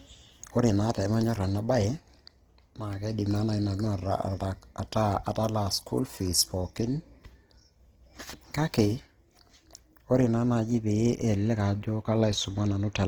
Ore naa peemanyorr ena bae naa kaidim naai naa nanu ataa atalaa school fees pookin, kake ore naa naji pee elelek ajo kalo aisuma nanu te